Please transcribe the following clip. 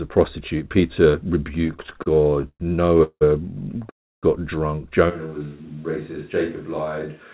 a prostitute, Peter rebuked God, Noah got drunk, Jonah was racist, Jacob lied, John